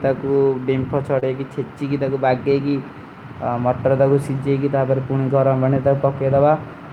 ଡିଂପଽ ଛଡ ସୂପ ହୈ। ମତର ଅଗର ସିଜାଓ ଥା କ୍ଯୁଗି ମତ୍ରା ଭଓଷ୍ଯ ତକ ଜହେଗା ଲାପଡା।